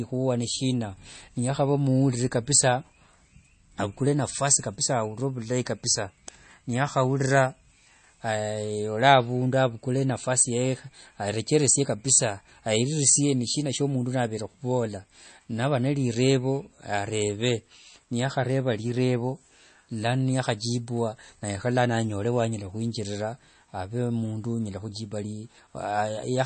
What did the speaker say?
shielikhua ni shina. Niyakhava muliri kabisa, avukule nafasi kabisa aurire vilai kabisa, niyakhaurira yole avundu avukule nafasi yae arecheresie kabisa, ayereresie kabisa shina shia mundu uno avere khuvola. Nava nalirevo areve, niyakhareva lirevo lano niyakhajibwa, ni khalono anyole wanyala khwinjirira. Ave mundu unyala khujiba